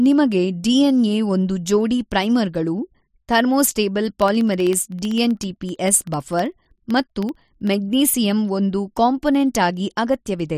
ನಿಮಗೆ DNA ಒಂದು ಜೋಡಿ ಪ್ರೈಮರ್ ಗಳು thermostable polymerase dNTPs buffer ಮತ್ತು ಮೆಗ್ನೀಸಿಯಮ್ ಒಂದು ಕಾಂಪೊನೆಂಟ್ ಆಗಿ ಅಗತ್ಯವಿದೆ.